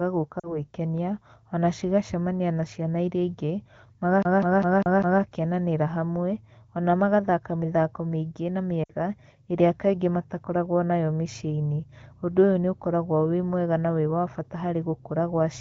gũka gwĩkenia ona cigacemania na ciana irĩa ingĩ, magakenanĩra hamwe ona magathaka mĩthako mĩingĩ na mĩega ĩrĩa kaingĩ matakoragwo nayo mĩciĩ-inĩ. Ũndũ ũyũ nĩ ũkoragwo wĩ mwega na wĩ wa bata harĩ gũkũra gwa